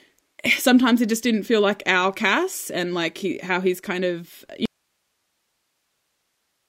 sometimes it just didn't feel like our Cass and like he, how he's kind of, you worse,